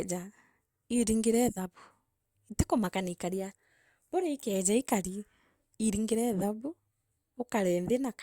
iiringire ithabu itikumakania ikari atia buria ikeeja ikari iringire ethabu ukare nthi na